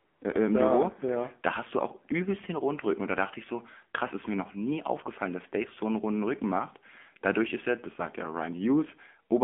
äh, im da, Büro, ja. da hast du auch übelst den Rundrücken. Und da dachte ich so, krass, ist mir noch nie aufgefallen, dass Dave so einen runden Rücken macht. Dadurch ist er, das sagt ja Ryan Hughes,